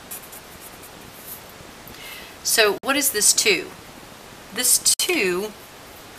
So what is this 2? This 2